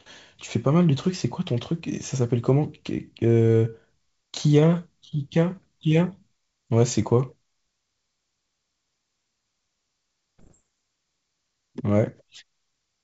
tu fais pas mal de trucs. C'est quoi ton truc? Ça s'appelle comment? Kia, Kika, Kia. Ouais, c'est quoi? Ouais,